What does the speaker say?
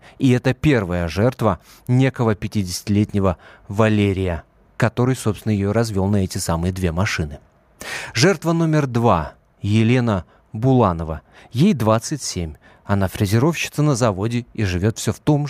и это первая жертва некого 50-летнего Валерия, который, собственно, ее развел на эти самые две машины. Жертва номер два – Елена Буланова. Ей 27. Она фрезеровщица на заводе и живет все в том